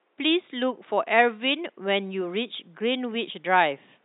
please look for Ervin when you reach Greenwich Drive